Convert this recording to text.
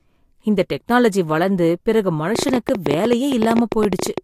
இந்த டெக்னாலஜி வளர்ந்து பிறகு மனுஷனுக்கு வேலையே இல்லாம போயிடுச்சு.